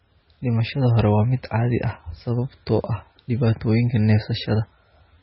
Dhimashada hore waa mid caadi ah sababtoo ah dhibaatooyinka neefsashada.